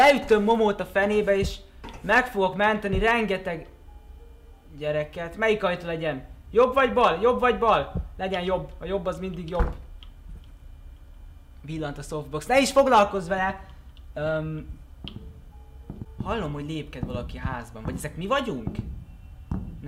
leütöm Momót a fenébe, és meg fogok menteni rengeteg gyereket. Melyik ajtó legyen? Jobb vagy bal? Jobb vagy bal? Legyen jobb. A jobb az mindig jobb. Villant a softbox. Ne is foglalkozz vele! Um, Hallom, hogy lépked valaki házban. Vagy ezek mi vagyunk?